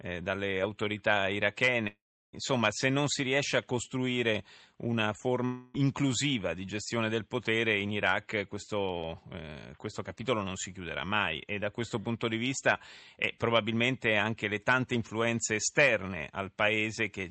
dalle autorità società irachene, insomma, se non si riesce a costruire una forma inclusiva di gestione del potere in Iraq, questo, eh, questo capitolo non si chiuderà mai e da questo punto di vista eh, probabilmente anche le tante influenze esterne al paese che,